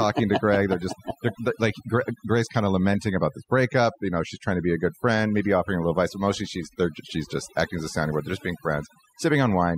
talking to Greg. They're just they're, they're like Grace, Greg's kind of lamenting about this breakup. You know, she's trying to be a good friend, maybe offering a little advice, but mostly she's they're she's just acting as a sounding board. They're just being friends, sipping on wine.